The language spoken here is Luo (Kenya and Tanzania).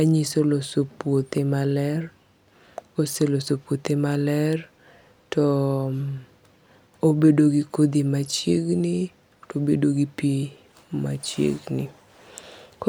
anyise aloso puothe maler, koselosos puothe maler too obedo gi kothi machiegni to obedo gi pi machiegni,